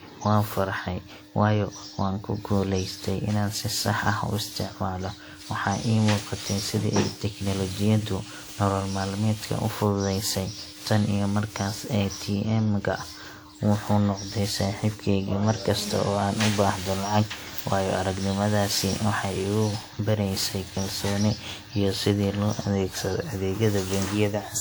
Waan farxay, waayo waan ku guuleystay inaan si sax ah u isticmaalo. Waxaa ii muuqatay sida ay tiknoolajiyaddu nolol maalmeedka u fududeysay. Tan iyo markaas, ATM ga wuxuu noqday saaxiibkayga markasta oo aan u baahdo lacag. Waayo-aragnimadaasi waxay igu baraysay kalsooni iyo sida loo adeegsado adeegyada bangiyada